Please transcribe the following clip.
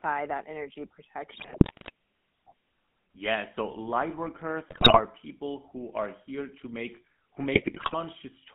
that energy protection yeah so light workers are people who are here to make who make the conscious